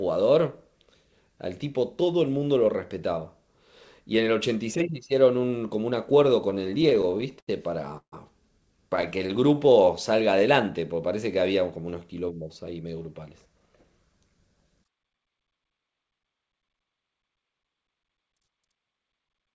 jugador, al tipo todo el mundo lo respetaba. Y en el ochenta y seis hicieron un, como un acuerdo con el Diego, ¿viste? Para, para que el grupo salga adelante, porque parece que había como unos quilombos ahí medio grupales.